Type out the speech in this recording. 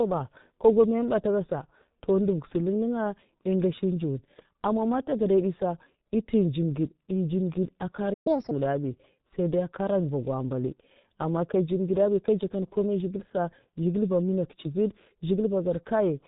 ba nka gau mèmè bè ntè gèdsa ndo nduv gsa nlèng nlènga èhi gshè nziuwèn aman ntè gèdbisa èn ntèm ndjèm gèd kuma èn ndjèm gèd ankaèraya skwin ngida bi, sai dai akarayn nvugwa mbali amman nkè ndjim gèdabi nkè ndjakwan komai nriya zhigilè'sa, zhigilè ba mwunak ncivèd zhigilè ba ngèda